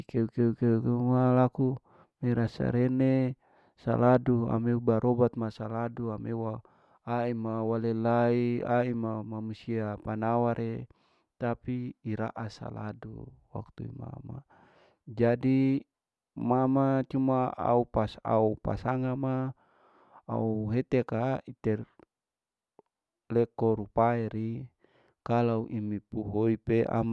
ikeu keu keu keu ma laku merasa rene saladu, ami ubarobat masaladu amewaae ma walelai ma musia manawa re tapi iraa saladu waktu imama, jadi mama cuma pas au pasanga ma au heteu kaa iter. leko ripairi kalau imi puhoi pea